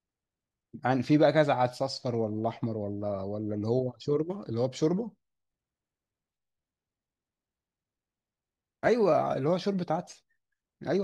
يعني في بقى كذا عدس اصفر ولا احمر ولا ولا اللي هو شوربه اللي هو بشوربه ايوه اللي هو شوربه عدس ايوه